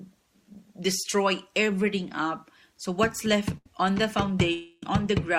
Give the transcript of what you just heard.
destroy everything up so what's left on the foundation on the